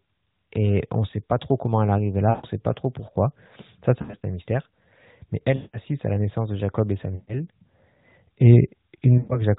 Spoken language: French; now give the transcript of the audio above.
et on ne sait pas trop comment elle arrivait là, sait pas trop pourquoi. Ça, ça reste un mystère. Mais elle, assiste à la naissance de Jacob et Samuel. Et une que Jacob